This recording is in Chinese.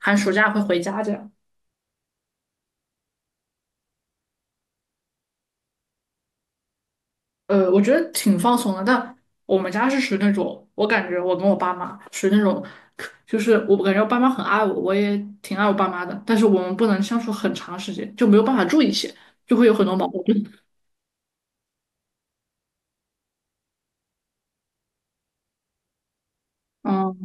寒暑假会回家这样。呃，我觉得挺放松的，但我们家是属于那种，我感觉我跟我爸妈属于那种，就是我感觉我爸妈很爱我，我也挺爱我爸妈的，但是我们不能相处很长时间，就没有办法住一起，就会有很多矛盾。嗯，